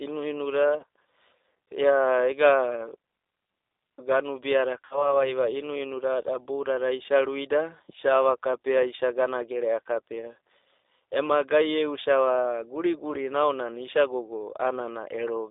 inu inu da ia ega ganu bia da viva, inuinu da boudada isa ruida isa ava kapea, isa gana gerea kapea emai gai eusiua gariguri naiaonanai isa gogo a’anana ero